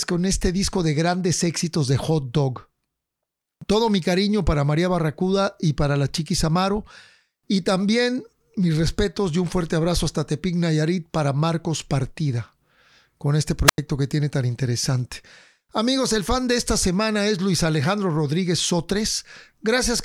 con este disco de grandes éxitos de Hot Dog. Todo mi cariño para María Barracuda y para la Chiquis Amaro. Y también mis respetos y un fuerte abrazo hasta Tepic Nayarit para Marcos Partida, con este proyecto que tiene tan interesante. Amigos, el fan de esta semana es Luis Alejandro Rodríguez Sotres. Gracias,